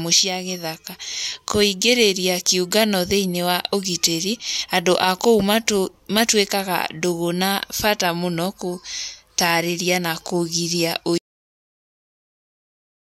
cia gĩthaka. Kũingĩrĩria kĩũngano thĩinĩ wa ũgitĩri andũ akũu matuĩkaga ndũgũ na bata mũno gũũtarĩria na kũgiria ũici